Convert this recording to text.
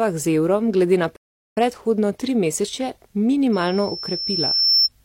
z evrom glede na predhodno trimesečje minimalno okrepila.